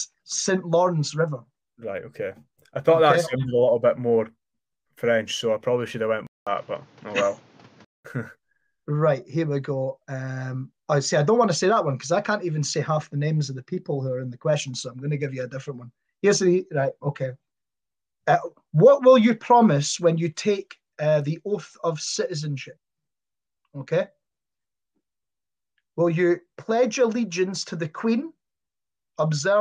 St. Lawrence River. Right, okay. I thought okay. that sounded a little bit more French, so I probably should have went with that, but oh well. right, here we go. Um, I see. I don't want to say that one because I can't even say half the names of the people who are in the question. So I'm going to give you a different one. Here's the right. Okay. Uh, what will you promise when you take uh, the oath of citizenship? Okay. Will you pledge allegiance to the Queen, observe